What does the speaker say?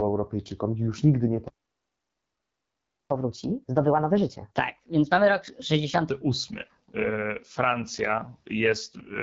Europejczykom, już nigdy nie powróci, zdobyła nowe życie. Tak, więc mamy rok 68. Y, Francja jest, y,